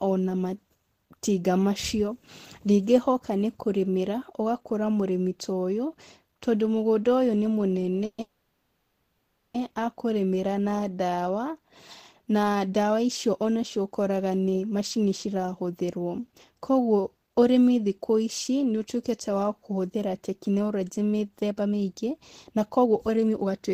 ona matinga macio, ningĩ hoka nĩ kũrĩmĩra, ũgakora mũrĩmi ta úyũ, tondũ mũgũnda ũyũ nĩ mũnene, akũrĩmĩra na ndawa, na ndawa icio nício ũkoraga nĩ macini cirahũthĩrwo, koguo ũrĩmi thikũ ici nĩũtwíkĩte wa kũhũthĩra tekinoronjĩ mĩthemba mĩingĩ, na koguo ũrĩmi ũgatwĩka